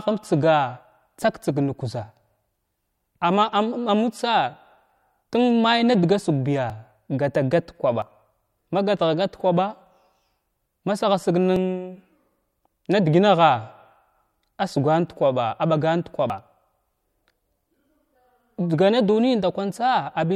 agha umtsaga tsag-tsag na kuza amma am ammadtsa tun may nada ga sagya gətəgatg ka kwaɓa ma gatgha gata ka kwaɓa masaha sig nən nədəgngha asgwan da kwaɓa a ɓagan da kwaɓa njzgana duniyən ndakwantsa abi